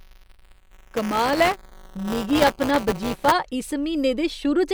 कमाल ऐ! मिगी अपना वजीफा इस म्हीने दे शुरू च